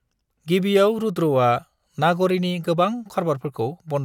गिबिआव रुद्रआ नाग'रीनि गोबां खारबारफोरखौ